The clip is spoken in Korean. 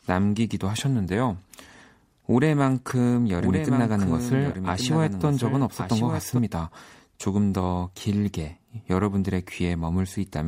남기기도 하셨는데요. 올해만큼 여름이 끝나가는 것을 아쉬워했던 적은 없었던 것 같습니다. 조금 더 길게 여러분들의 귀에 머물 수 있다면